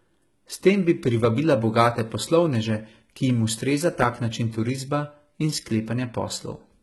S tem bi privabila bogate poslovneže, ki jim ustreza tak način turizma in sklepanja poslov.